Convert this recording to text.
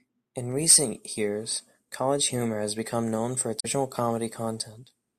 In recent years, CollegeHumor has become known for its original comedy content.